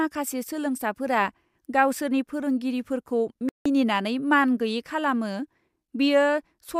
माखासे सोलोंसाफोरा गावसोरनि फोरोंगिरिफोरखौ मिनिनानै मानगैयै खालामो, बेयो